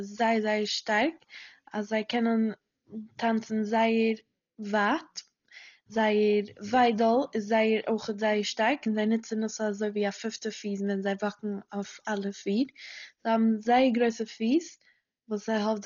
איז זייער זייער שטארק אז זיי קענען טאנצען זייער ווייט, זייער וויידל איז זייער אויכעט זייער שטארק און זיי נוצן עס אזוי ווי א פיפטע פיס ווען זיי וואקן אויף אלע פיר, זיי האבן זייער גרויסע פיס וואס ס'העלפט